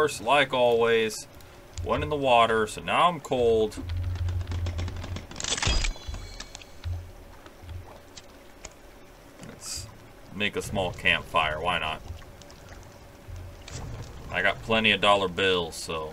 like always, one in the water, so now I'm cold. Let's make a small campfire, why not? I got plenty of dollar bills, so...